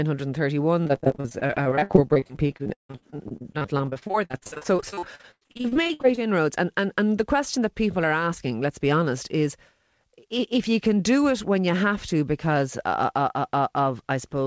931. That that was a, a record-breaking peak not not long before that. So so so you've made great inroads, and, and and the question that people are asking, let's be honest, is if you can do it when you have to because uh, uh, of, I suppose,